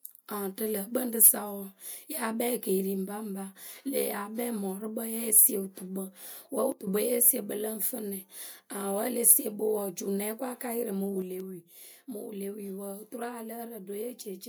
A rǝ lǝ̌ kpǝŋ rǝ sa wǝǝ yáa kpɛŋ ekeeri ŋpaŋpa. ŋle yáa kpɛŋ mɔrʊkpǝ, ye sie wutukpǝ wǝ́ wutukpǝwe yesie kpǝ lǝ ŋ fǝ nɛ? A wǝ́ le sie kpǝ wǝǝ, juunɛŋ o ko a ka yɩrɩ mǝŋ wǝ le wii, mǝŋ wǝ le wii wǝǝ oturu a lǝ́ǝ rǝŋ ɖo ye ci e ce